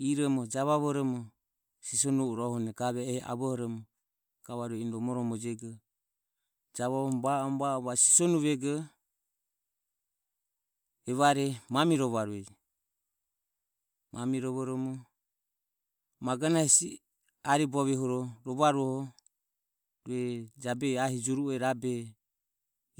iromo javavoromo sisonuvo iroho gave i ehi avoho anue ga anue eni romoromoro jego avohoromo va o va sisonuvego mamirovarueje. Mamirovoromo magonahe hesi aribovihuro rovaroho rue jabehi ahi jure rabe